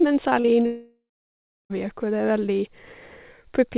Men særlig i hvor det er veldig populær.